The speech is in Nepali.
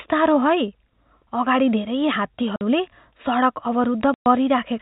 बिस्तारो है। अगाडि धेरै हात्तीहरूले सडक अवरुद्ध गरिराखेका